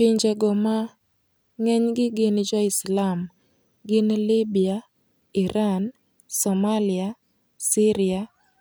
Pinjego ma ng'enygi gin joislam gin Libya, Iran, Somalia, Syria,